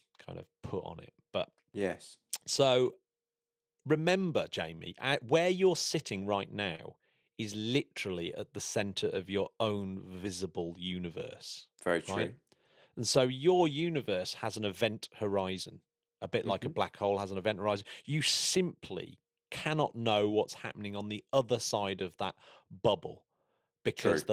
kind of put on it. But Yes. So remember, Jamie, where you're sitting right now is literally at the center of your own visible universe. Very true. Right? And so your universe has an event horizon, a bit mm-hmm. like a mm-hmm. black hole has an event horizon. You simply cannot know what's happening on the other side of that bubble because true. the